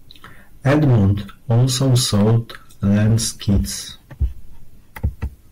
Edmund also sold lens kits.